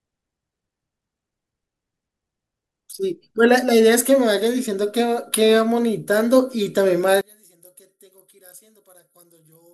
Sí, pues la, la idea es que me vayas diciendo qué va- que va monitando y también me vayas diciendo qué tengo que ir haciendo para cuando yo